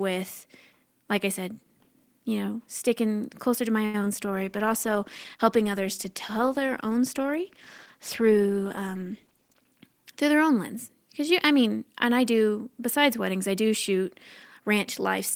with, like I said, you know, sticking closer to my own story, but also helping others to tell their own story through um, through their own lens. Because you, I mean, and I do. Besides weddings, I do shoot ranch lifestyle.